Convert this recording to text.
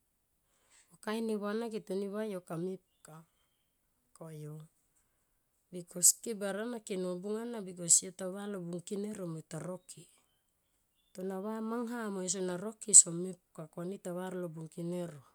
ma kain neva ana ketoni va yo kamepka koyu barana ke nobung ana bikos yota valo bungkinero mo yo ta roke tona va mangha mona roke so mepka ko ani yotava bungkinero